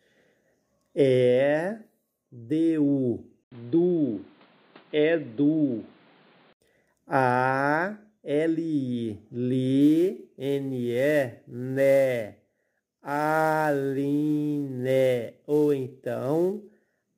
E, D, U, Du, Edu, a L I li N E né Aline ou então